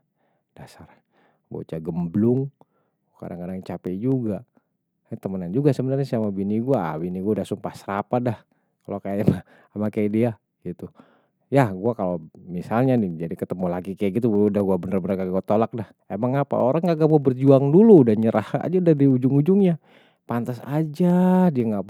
Dasar. Bocah gemblung. Kadang kadang cape juga. Temenan juga sebenernya sama bini gua. Bini gua udah sumpah serapa dah. Kalo kayak sama kayak dia. Ya, gua kalo misalnya nih, jadi ketemu lagi kayak gitu, udah gua bener bener nggak gua tolak dah. Emang apa orang nggak mau berjuang dulu. Udah nyerah aja udah di ujung ujungnya. Pantes aja dia nggak